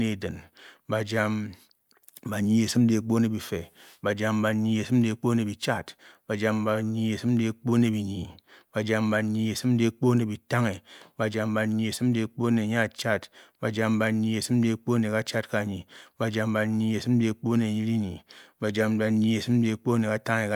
ne din. bajam banyi esim dehkpo ne bife. bajam banyi esim dehkpo ne bichad. bajam banyi esim dehkpo ne binyi. bajam banyi esim dehkpo ne bitanghe. bajam banyi esim dehkpo nyiachad. bajam banyi esim dehkpo ne kachadganyi. bajam banyi esim dehkpo ne nyiniyi bajam batanghe. bajam batanghe ne